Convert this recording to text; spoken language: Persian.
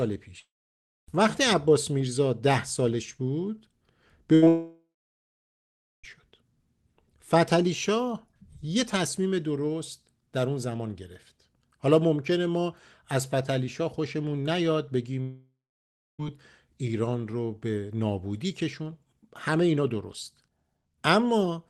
سال پیش وقتی عباس میرزا ده سالش بود به شد فتلی شاه یه تصمیم درست در اون زمان گرفت حالا ممکنه ما از فتلی شاه خوشمون نیاد بگیم بود ایران رو به نابودی کشون همه اینا درست اما